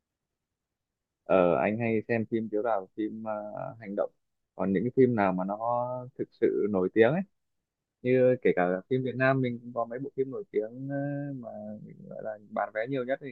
ờ anh hay xem phim chiếu rạp phim ờ, hành động còn những cái phim nào mà nó thực sự nổi tiếng ấy như kể cả phim Việt Nam mình cũng có mấy bộ phim nổi tiếng ờ, mà mình gọi là bán vé nhiều nhất thì